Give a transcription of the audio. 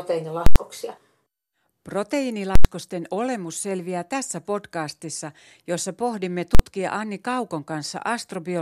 proteiinilaskoksia? Proteiinilaskosten olemus selviää tässä podcastissa, jossa pohdimme tutkija Anni Kaukon kanssa astrobiologiaa